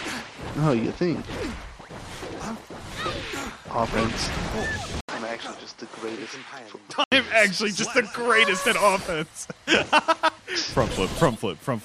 Oh, you think? offense. am actually just the greatest. I'm actually just the greatest at offense. front flip, front flip, front